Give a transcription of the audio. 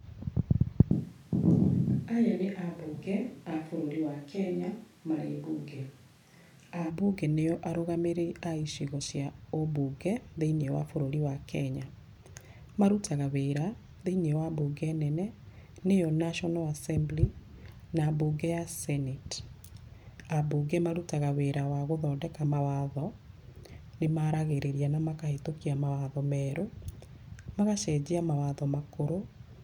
Aya nĩ ambunge a bũruri wa kenya marĩ mbunge. Ambunge nĩo arũgamĩrĩri icigo cia ũmbunge thĩiniĩ wa bũrũri wa kenya. Marutaga wĩra thĩiniĩ wa mbunge nene nĩyo national assembly na mbunge ya Senate . Ambunge marutaga wĩra wa gũthondeka mawatho, nĩ maragĩrĩria na makahetũkia mawatho merũ, magacenjia mawatho makũrũ